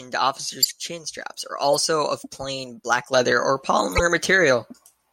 officers' chinstraps are also of plain black leather or polymer material.